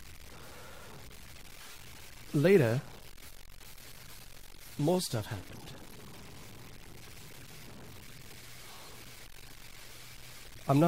Later, more stuff happened. I'm not